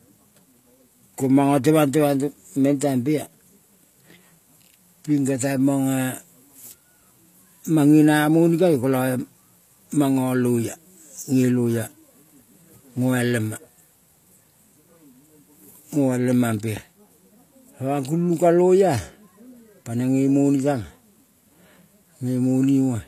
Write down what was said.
ko manga temang, temang, temang meng taimpea, ping ka tai mange. Mange na amoni kaio kola mang ngang loia nge loia ngoial lema, ngoial le mampea. Pamong kulung ka loia-a paneng nge momi tange, nge monimoa